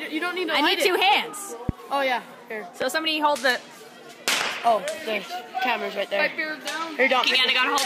you don't need to I need two hands. Oh, yeah. Here. So somebody hold the... Oh, there's camera's right there. Here, don't. gotta,